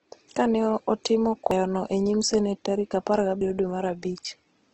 Ka ne otimo kwayono e nyim senet tarik 17 dwe mar Abich,